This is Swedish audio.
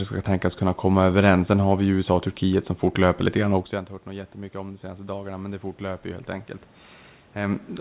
ska tänkas kunna komma överens. Sen har vi ju USA och Turkiet som fortlöper lite grann också. Jag har inte hört något jättemycket om de senaste dagarna men det fortlöper ju helt enkelt. Ehm,